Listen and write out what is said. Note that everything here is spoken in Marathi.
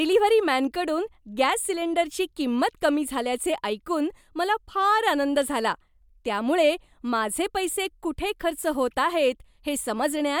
डिलिव्हरी मॅनकडून गॅस सिलिंडरची किंमत कमी झाल्याचे ऐकून मला फार आनंद झाला. त्यामुळे माझे पैसे कुठे खर्च होत आहेत हे समजण्यास